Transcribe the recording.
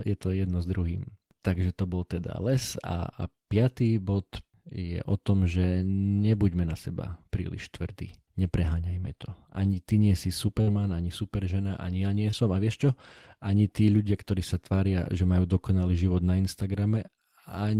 je to jedno s druhým. Takže to bol teda les a, a piatý bod je o tom, že nebuďme na seba príliš tvrdí nepreháňajme to. Ani ty nie si superman, ani superžena, ani ja nie som. A vieš čo? Ani tí ľudia, ktorí sa tvária, že majú dokonalý život na Instagrame, ani